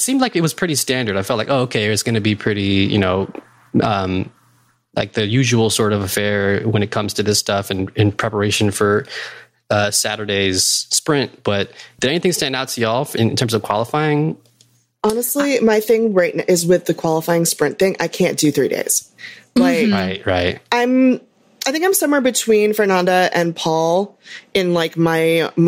seemed like it was pretty standard. I felt like, oh, okay, it's going to be pretty, you know, um, like the usual sort of affair when it comes to this stuff and in preparation for uh, Saturday's sprint. But did anything stand out to y'all in terms of qualifying? Honestly, my thing right now is with the qualifying sprint thing. I can't do three days. Mm-hmm. Like, mm-hmm. right, right. I'm, I think I'm somewhere between Fernanda and Paul in like my mo-